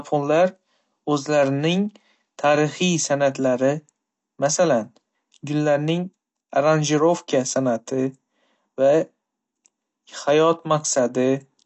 Yaponlar o'zlarining tarixiy san'atlari, masalan, gullarning aranjirovka san'ati, va hayot maqsadi,